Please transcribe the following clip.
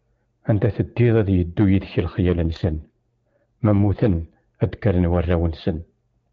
Anda teddiḍ ad yeddu yid-k lexyal-nsen, ma mmuten ad d-kkren warraw-nsen.